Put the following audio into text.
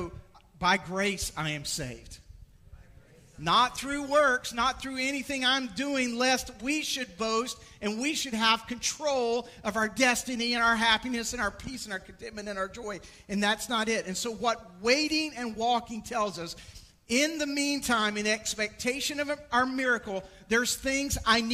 By grace I am saved. Not through works, not through anything I'm doing, lest we should boast and we should have control of our destiny and our happiness and our peace and our contentment and our joy. And that's not it. And so, what waiting and walking tells us in the meantime, in expectation of our miracle, there's things I